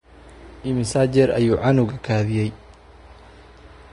Immisa jeer ayuu canuga kadiyay?